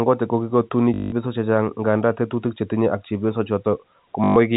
Dangote kokikotuni chebyosok chechang nganda tetutik che tinye ak chepyosok chotok komagoi